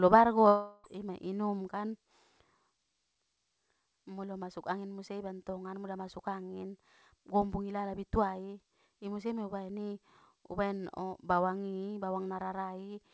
bargot ima i inumkan, molo masuk angin museng ibantongan muda masuk angin gombung ilala bituai imuse mei ubaen i ubaen o bawangi bawang na rarai